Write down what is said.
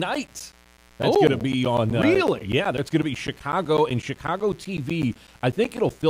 tonight that's oh, going to be on. Uh, really? Yeah, that's going to be Chicago and Chicago TV. I think it'll